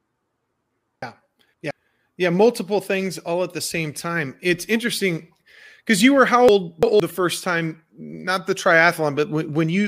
yeah yeah multiple things all at the same time it's interesting because you were how old the first time not the triathlon but when, when you